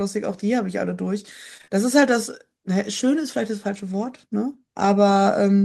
auch die habe ich alle durch. Das ist halt das, ne, schön ist vielleicht das falsche Wort, ne? Aber ähm,